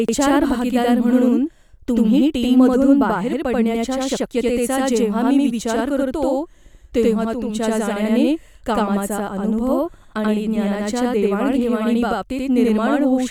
H. R. भागीदार म्हणून, तुम्ही टीममधून बाहेर पडण्याच्या शक्यतेचा जेव्हा मी विचार करतो, तेव्हा तुमच्या जाण्याने कामाचा अनुभव आणि ज्ञानाच्या देवाणघेवाणी बाबतीत निर्माण होऊ